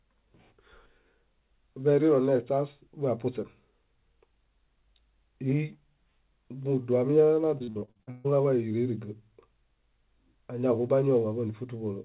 Verironeśas biḃapuśen. Yí źiduo amiñana źiduo ahaŋu kaḃai éhiro ériga añaɦu bañõmbo aḃaan nífutumbolo.